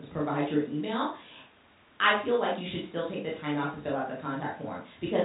just provide your email, I feel like you should still take the time out to fill out the contact form because